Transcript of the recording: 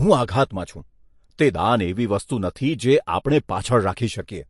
હું આઘાતમાં છું! તે દાન એવી વસ્તુ નથી, જે આપણે પાછળ રાખી શકીએ.